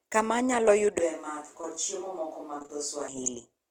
kama anyalo yudoe madho kod chiemo moko mag dho Swahili